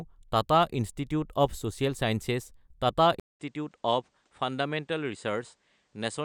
Tata institute of social sciences, Tata institute of fundamental research, নেচনে